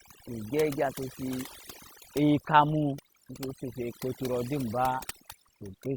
gyɛgyan kɛ siyɛkamu musu sisɛt kpɔtɔrɔɔ din ba tɔɔ